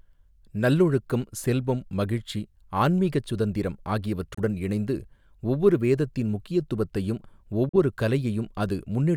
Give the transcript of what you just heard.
நல்லொழுக்கம், செல்வம், மகிழ்ச்சி, ஆன்மீகச் சுதந்திரம் ஆகியவற்றுடன் இணைந்து ஒவ்வொரு வேதத்தின் முக்கியத்துவத்தையும், ஒவ்வொரு கலையையும் அது